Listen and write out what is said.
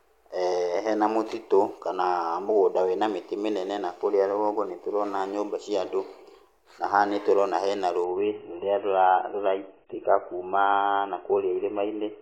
hena mũtitũ kana mũgũnda wĩna mĩtĩ mĩnene na kũrĩa rũgongo nĩtũrona nyũmba cia andũ, na haha nĩtũrona hena rũũĩ rũrĩa rũraitĩka kuma na kũrĩa irima-inĩ,